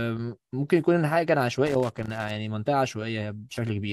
أم، ممكن يكون الحقيقه كان عشوائي هو كان يعني منطقه عشوائيه بشكل كبير